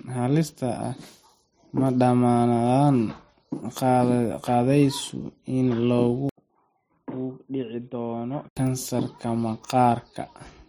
halista ah ma dammaanad qaadayso in qofku uu ku dhici doono kansarka maqaarka.